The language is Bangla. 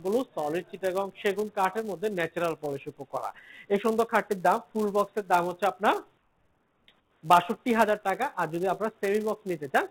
সলের চিটাগং সেগুন কাঠের মধ্যে ন্যাচারাল পলিশ উপ করা এই সুন্দর খাটটির দাম ফুল বক্সের দাম হচ্ছে আপনার বাষট্টি হাজার টাকা আর যদি আপনারা সেমি বক্স নিতে চান